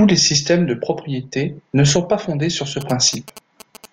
les systèmes de propriété ne sont pas fondés sur ce principe.